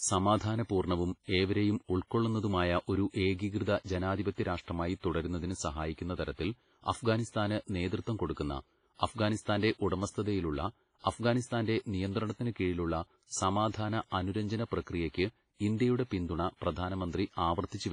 സമാധാന പൂർണ്ണവും, ഏവരെയും ഉൾക്കൊള്ളുന്നതുമായ ഒരു ഏകീകൃത ജനാധിപത്യരാഷ്ട്രമായി തുടരുന്നതിന് സഹായിക്കുന്ന തരത്തിൽ അഫ്ഗാനിസ്ഥാന് നേതൃത്വം കൊടുക്കുന്ന, അഫ്ഗാനിസ്ഥാന്റെ ഉടമസ്ഥതയിലുള്ള, അഫ്ഗാനിസ്ഥാന്റെ നിയന്ത്രണത്തിന് കീഴിലുള്ള സമാധാന, അനുരഞ്ജന പ്രക്രിയയ്ക്ക് ഇന്ത്യയുടെ പിന്തുണ പ്രധാനമന്ത്രി ആവർത്തിച്ച്